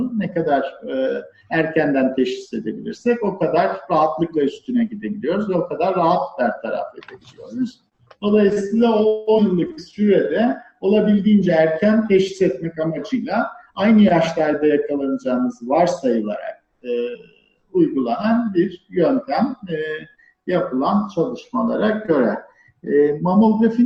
ne kadar e, erkenden teşhis edebilirsek o kadar rahatlıkla üstüne gidebiliyoruz ve o kadar rahat bertaraf edebiliyoruz. Dolayısıyla o 10 yıllık sürede olabildiğince erken teşhis etmek amacıyla aynı yaşlarda yakalanacağımız varsayılarak e, uygulanan bir yöntem e, yapılan çalışmalara göre. E, mamografinin